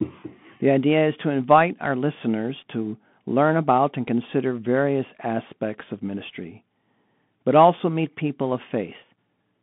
The idea is to invite our listeners to learn about and consider various aspects of ministry, but also meet people of faith